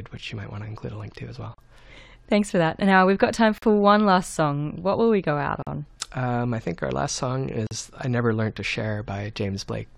which you might want to include a link to as well. Thanks for that. And now we've got time for one last song. What will we go out on? Um, I think our last song is "I Never Learned to Share" by James Blake.